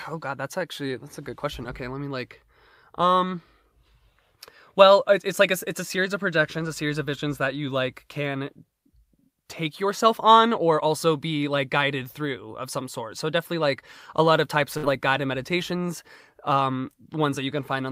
oh god, that's actually that's a good question. Okay, let me like um well, it's like a, it's a series of projections, a series of visions that you like can take yourself on or also be like guided through of some sort. So definitely like a lot of types of like guided meditations, um, ones that you can find on